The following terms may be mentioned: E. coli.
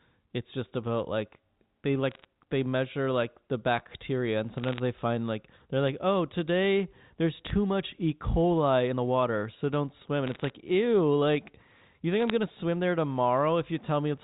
it's just about like they like they measure like the bacteria and sometimes they find like they're like, "Oh, today there's too much E. coli in the water, so don't swim." And it's like, "Ew, like you think I'm going to swim there tomorrow if you tell me it's